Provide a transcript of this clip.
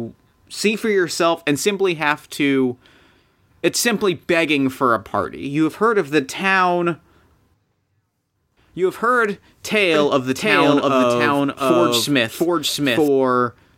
see for yourself and simply have to. It's simply begging for a party. You have heard of the town. You have heard tale of the town of Forge Smith for